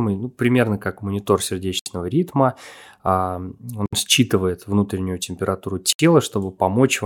ну, примерно как монитор сердечного ритма, а, он считывает внутреннюю температуру тела, чтобы помочь